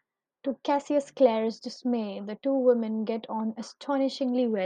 To Cassius Clare's dismay, the two women get on astonishingly